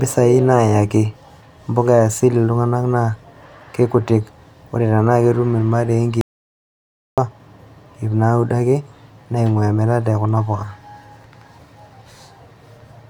mpisai naayaki mpuka e asili iltung'ana naa keikuti:ore tenaa ketum olmarei nkeek iip naaudo ake naing'uaa emirata e kuna puka.